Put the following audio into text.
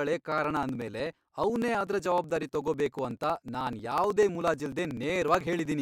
ಕಾರಣ ಅಂದ್ಮೇಲೆ ಅವ್ನೇ ಅದ್ರ ಜವಾಬ್ದಾರಿ ತಗೋಬೇಕು ಅಂತ ನಾನ್ ಯಾವ್ದೇ ಮುಲಾಜಿಲ್ದೇ ನೇರ್ವಾಗ್ ಹೇಳಿದೀನಿ.